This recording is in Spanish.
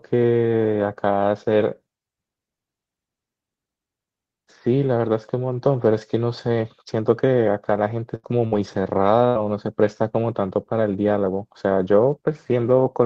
que acá hacer, sí, la verdad es que un montón, pero es que no sé, siento que acá la gente es como muy cerrada, uno se presta como tanto para el diálogo, o sea, yo pues siendo